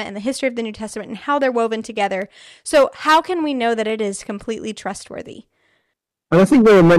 and the history of the New Testament and how they're woven together. So, how can we know that it is completely trustworthy? And I think there are many